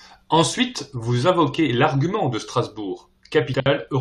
Ensuite, vous invoquez l’argument de Strasbourg capitale